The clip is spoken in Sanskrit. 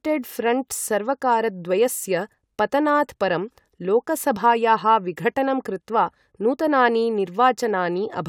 फ्रण्ट् सर्वकारद्वयस्य पतनात् परं, लोकसभायाः विघटनं कृत्वा नूतनानि निर्वाचनानि